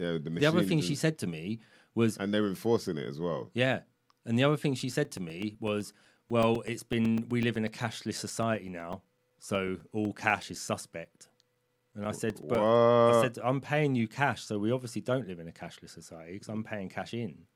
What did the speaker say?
Yeah, the, the other thing she said to me was, and they're enforcing it as well. Yeah, and the other thing she said to me was, well, it's been we live in a cashless society now, so all cash is suspect. And I said, but what? I said I'm paying you cash, so we obviously don't live in a cashless society because I'm paying cash in.